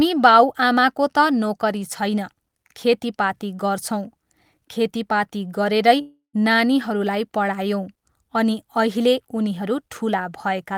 बाउआमाको त नोकरी छैन, खेतीपाती गर्छौँ, खेतीपाती गरेरै नानीहरूलाई पढायौँ अनि अहिले उनीहरू ठुला भएका